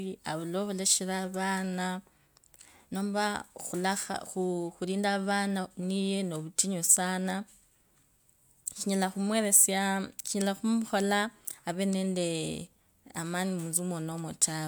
ovula wokhulashiria avanu, nomba ochukulanda avana khunye navutingu sana. shinadakhumurasia, shinya na khumukola khuvanende amani mutsu mwene tawe,